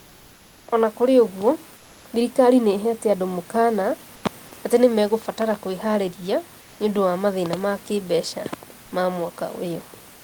O na kũrĩ ũguo, thirikari nĩ ĩheete andũ mũkaana atĩ nĩ mekũbatara kwĩharĩria nĩ ũndũ wa mathĩna ma kĩĩmbeca ma mwaka ũyũ.